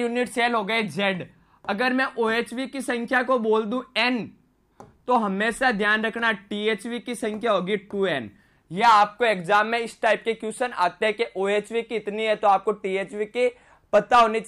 unit cell हो गए Z अगर मैं ओ की संख्या को बोल दूं एन तो हमेशा ध्यान रखना टी की संख्या होगी टू एन या आपको एग्जाम में इस टाइप के क्वेश्चन आते हैं कि ओ की इतनी है तो आपको टी की पता होनी